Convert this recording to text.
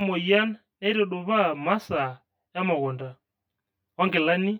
emoyian neitudupaa mmasaa emukunta o nkilani